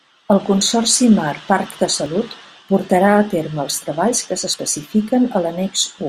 El Consorci Mar Parc de Salut portarà a terme els treballs que s'especifiquen a l'annex